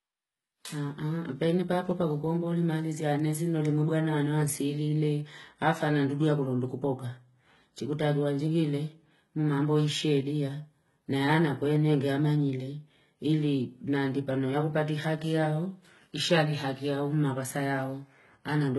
peni papokalukomboli malizia nizima tulo bwanana silile afa na ndugu yako tundu kupoka chikutakiwa njilile, mamboi sheria naayana kwenende amanyile ili nandipa pano pati haki yao ishali haki ya uma kosa yao anandugu